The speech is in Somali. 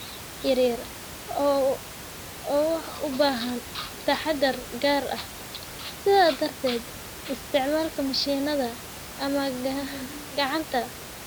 yaryar oo u baahan taxaddar gaar ah. Sidaas darteed, isticmaalka mishiinnada ama gacanta